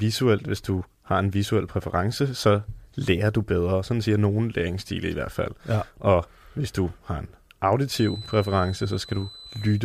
visuelt, hvis du har en visuel præference, så lærer du bedre. Sådan siger nogen læringsstile i hvert fald. Ja. Og hvis du har en auditiv præference, så skal du lytte